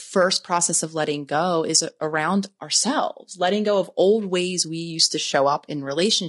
first process of letting go is around ourselves, letting go of old ways we used to show up in relationships